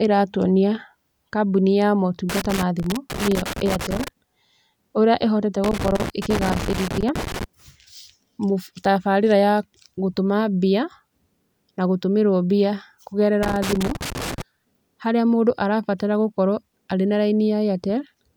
ĩratuonia kambuni ya motungata ma thimũ, nĩyo Airtel, ũrĩa ĩhotete gũkorwo ĩkĩgacĩrithia, tabarĩra ya gũtũma mbia, na gũtũmĩrwo mbia kũgerera thimũ, harĩa mũndũ arabatara gũkorwo arĩ na raini ya Airtel,